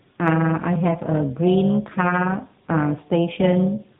uh I have a green car uh stationed